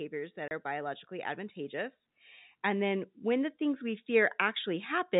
behaviors that are biologically advantageous. And then when the things we fear actually happen,